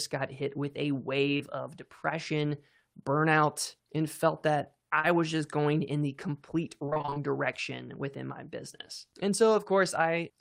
got hit with a wave of depression, burnout, and felt that I was just going in the complete wrong direction within my business. And so, of course, I